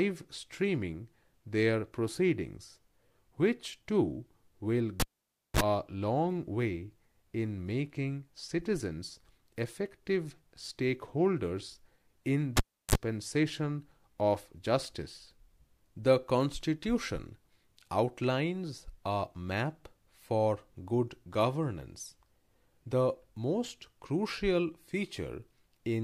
live streaming their proceedings, which too will a long way in making citizens effective stakeholders in dispensation of justice. The Constitution outlines a map for good governance. The most crucial feature in